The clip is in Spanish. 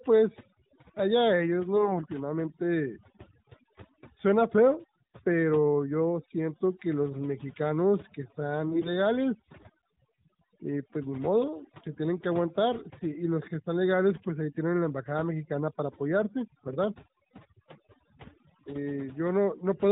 pues allá ellos, ¿no? Últimamente suena feo, pero yo siento que los mexicanos que están ilegales y pues ni modo, se tienen que aguantar, sí, y los que están legales, pues ahí tienen la embajada mexicana para apoyarse, ¿verdad? Eh, yo no, no puedo